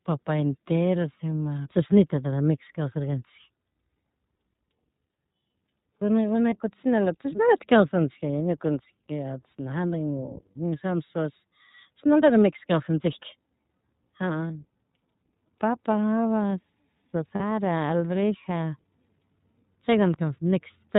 papa enteras, ima chashnitatala mikush kawsarkanchik. Bueno, mana kutash chashnala, chashnalatik kawsanchik ñukanchikka chashna hana shamushpapish chasnalatik ñukanchik kawsanchigeka ka. Papa, habas sara, alverja, chagunata kawsanchik mikush chay,